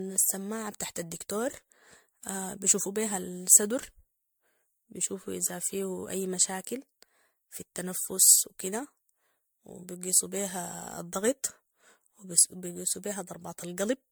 السماعة بتاعة الدكتور بيشوفوا بيها الصدر، بيشوفوا إذا فيو أي مشاكل في التنفس وكده وبيقيسوا بيها الضغط وبيقيسوا بيها ضربات القلب